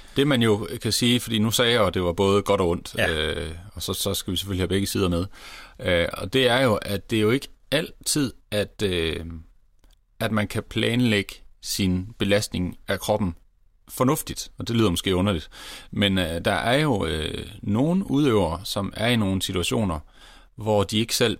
det man jo kan sige, fordi nu sagde jeg at det var både godt og ondt, ja. øh, og så, så skal vi selvfølgelig have begge sider med. Øh, og det er jo, at det er jo ikke altid, at, øh, at man kan planlægge sin belastning af kroppen fornuftigt, og det lyder måske underligt, men øh, der er jo øh, nogle udøvere, som er i nogle situationer, hvor de ikke selv